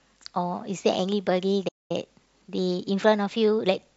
or is there anybody that they in front of you like